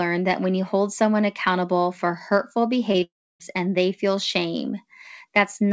learned that when you hold someone accountable for hurtful behaviors and they feel shame, that's